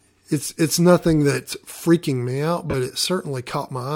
it's it's nothing that's freaking me out, but it certainly caught my